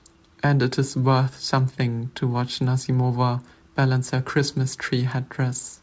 And it is worth something to watch Nazimova balance her Christmas-tree headdress!